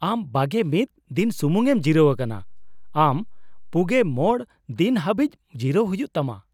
ᱟᱢ ᱒᱑ ᱫᱤᱱ ᱥᱩᱢᱩᱝ ᱮᱢ ᱡᱤᱨᱟᱹᱣ ᱟᱠᱟᱱᱟ? ᱟᱢ ᱔᱕ ᱫᱤᱱ ᱦᱟᱹᱵᱤᱡ ᱡᱤᱨᱟᱹᱜ ᱦᱩᱭᱩᱜ ᱛᱟᱢᱟ